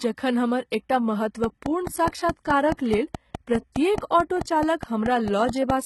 जखन हमर एकटा महत्वपूर्ण साक्षात्कारक लेल प्रत्येक ऑटो चालक हमरा लऽ जएबासँ